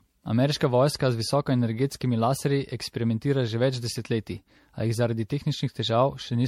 Ameriška vojska z visokoenergetskimi laserji eksperimentira že več desetletij, a jih zaradi tehničnih težav še